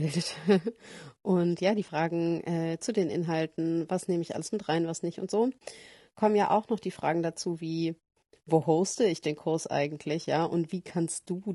ausgebildete. und ja, die Fragen äh, zu den Inhalten, was nehme ich alles mit rein, was nicht und so, kommen ja auch noch die Fragen dazu, wie wo hoste ich den Kurs eigentlich, ja, und wie kannst du